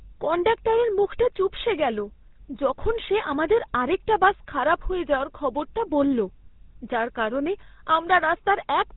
কন্ডাক্টরের মুখটা চুপসে গেলো যখন সে আমাদের আরেকটা বাস খারাপ হয়ে যাওয়ার খবরটা বলল, যার কারণে আমরা রাস্তার এক